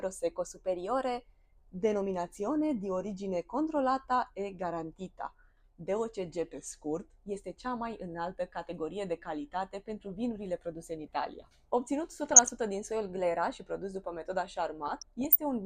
Prosecco Superiore, denominazione di origine controlata e garantita. DOCG pe scurt, este cea mai înaltă categorie de calitate pentru vinurile produse în Italia. Obținut 100% din soiul glera și produs după metoda Charmat, este un